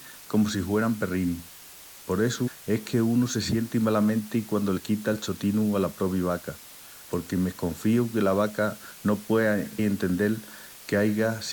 comu si hueran perrinus. Por essu es qu'unu se sienti malamenti quandu le quita el chotinu ala probi vaca, porque m'esconfíu que la vaca no puei entendel qu'aigas